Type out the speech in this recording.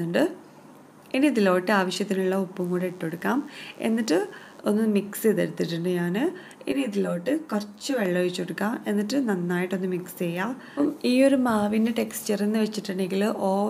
ഇനി ഇതിലോട്ട് ആവശ്യത്തിനുള്ള ഉപ്പും കൂടെ ഇട്ടുകൊടുക്കാം കൊടുക്കാം എന്നിട്ട് ഒന്ന് മിക്സ് ചെയ്തെടുത്തിട്ടുണ്ട് ഞാൻ ഇനി ഇതിലോട്ട് കുറച്ച് വെള്ളം ഒഴിച്ചു കൊടുക്കുക എന്നിട്ട് നന്നായിട്ടൊന്ന് മിക്സ് ചെയ്യുക അപ്പം ഈ ഒരു മാവിൻ്റെ ടെക്സ്ചർ എന്ന് വെച്ചിട്ടുണ്ടെങ്കിൽ